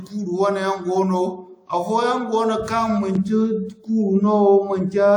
kuuru wane yaŋ goono. Afooyaŋ goono kaŋ manci kuuru no, manci